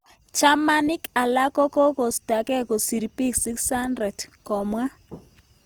Chamanik alak kokokostagen kosir pik 600.komwa